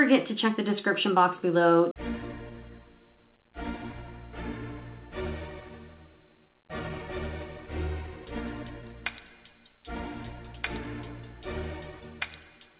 forget to check the description box below.